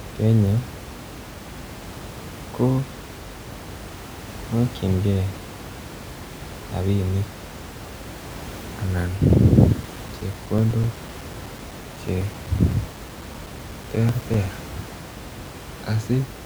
Kenya ko mokyingei rabinik anan chepkondok Che terter asi